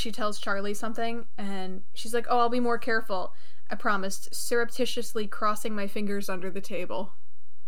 she tells Charlie something and she's like, Oh, I'll be more careful. I promised, surreptitiously crossing my fingers under the table.